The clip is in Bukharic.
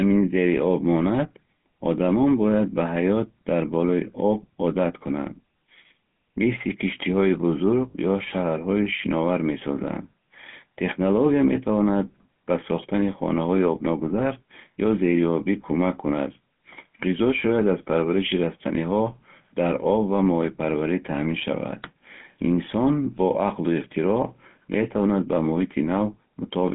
зери об монад, одамон бояд ба ҳаёт дар болои об одат кунанд. Мисли киштиҳои бузург ё шаҳрҳои шиновар месозанд. Технология метавонад ба сохтани хонаҳои обногузар ё зериобӣ кӯмак кунад. Ғизо шояд аз парвариши растаниҳо дар об ва моҳипарварӣ таъмин шавад. Инсон бо ақлу ихтироъ метавонад ба муҳити нав мутобиқ